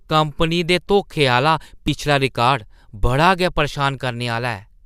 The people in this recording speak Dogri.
कंपनी दे धोखे आह्‌ला पिछला रिकार्ड बड़ा गै परेशान करने आह्‌ला ऐ ।